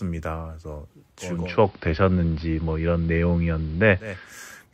오셨습니다. 그래서 즐거운 추억 되셨는지 뭐 이런 내용이었는데